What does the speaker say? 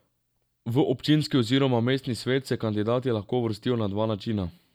V občinski oziroma mestni svet se kandidati lahko uvrstijo na dva načina.